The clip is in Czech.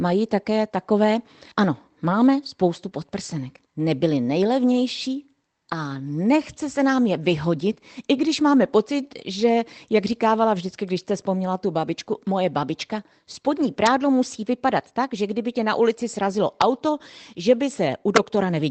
mají také takové. Ano, máme spoustu podprsenek. Nebyly nejlevnější, a nechce se nám je vyhodit, i když máme pocit, že, jak říkávala vždycky, když jste vzpomněla tu babičku, moje babička, spodní prádlo musí vypadat tak, že kdyby tě na ulici srazilo auto, že by se u doktora